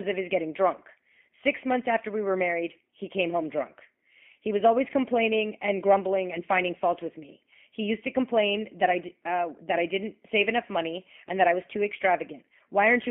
of his getting drunk. Six months after we were married, he came home drunk. He was always complaining and grumbling and finding fault with me. He used to complain that I, uh, that I didn't save enough money and that I was too extravagant. Why aren't you